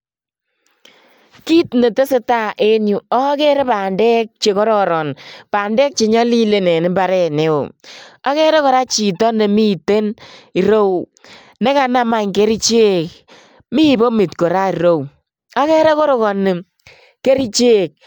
Kiit neteseta en yuu okere bandek chekororon, bandek chenyolilen en mbaret neo, akere kora chito nemiten ireu nekanam any kerichek, mii bomit kora ireyu, okere korokoni kerichek,